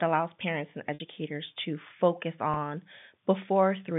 allows parents and educators to focus on before